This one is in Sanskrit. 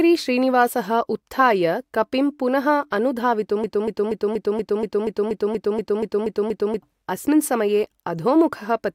श्रीनिवासः उत्थाय, कपिं पुनः अनुधावितुं अस्मिन् समये, अधोमुखः